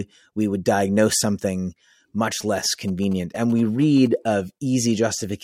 we would diagnose something much less convenient. And we read of easy justifications